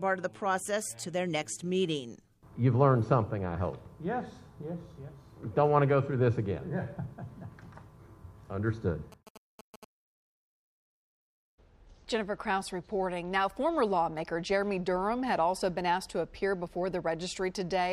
part of the process to their next meeting. You've learned something, I hope. Yes, yes, yes. Don't want to go through this again. Yeah. Understood. Jennifer Kraus reporting. Now, former lawmaker Jeremy Durham had also been asked to appear before the registry today,